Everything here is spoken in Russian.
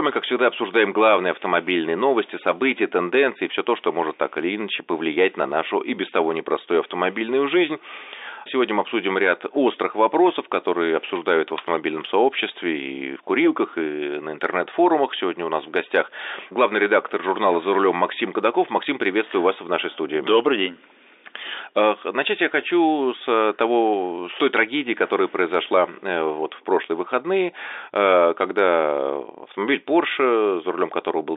Эм. Мы, как всегда, обсуждаем главные автомобильные новости, события, тенденции, все то, что может так или иначе повлиять на нашу и без того непростую автомобильную жизнь. Сегодня мы обсудим ряд острых вопросов, которые обсуждают в автомобильном сообществе и в курилках, и на интернет-форумах. Сегодня у нас в гостях главный редактор журнала «За рулем» Максим Кадаков. Максим, приветствую вас в нашей студии. Добрый день. Начать я хочу с э, того, с той трагедии, которая произошла э, вот в прошлые выходные, э, когда автомобиль Porsche, за рулем которого был